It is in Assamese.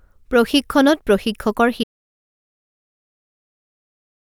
প্ৰশিক্ষণত প্ৰশিক্ষকৰ দৰেই